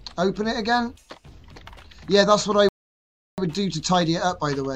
Open it again. Yeah, that's what I would do to tidy it up, by the way.